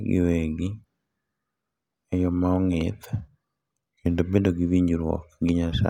giwegi e yo ma ong'ith kendo bedo gi winjruok gi Nyasaye.